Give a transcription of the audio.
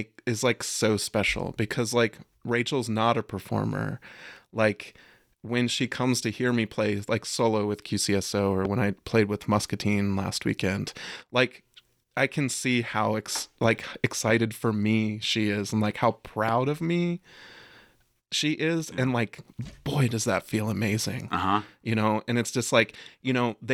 make is like so special because like Rachel's not a performer. Like when she comes to hear me play like solo with QCSO or when I played with Muscatine last weekend, like I can see how ex- like excited for me she is and like how proud of me she is and like boy does that feel amazing. Uh-huh. You know, and it's just like, you know, they